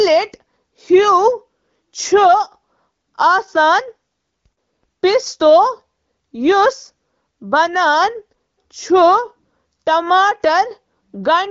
,ہسپانوی omelette, gazpacho ,cold ٹماٹر soup, jamon iberico ,cured